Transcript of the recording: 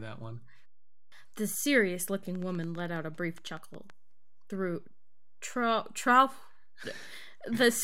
that one. The serious looking woman let out a brief chuckle. Through trow trow the